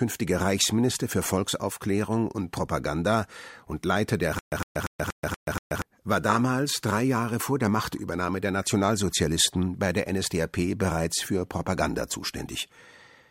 künftige Reichsminister für Volksaufklärung und Propaganda und Leiter der war damals, drei Jahre vor der Machtübernahme der Nationalsozialisten, bei der NSDAP bereits für Propaganda zuständig.